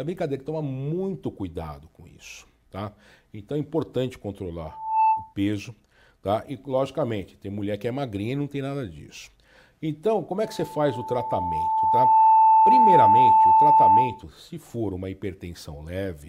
é brincadeira, toma muito cuidado com isso, tá? Então é importante controlar o peso, tá? E logicamente, tem mulher que é magrinha e não tem nada disso. Então, como é que você faz o tratamento, tá? Primeiramente, o tratamento, se for uma hipertensão leve,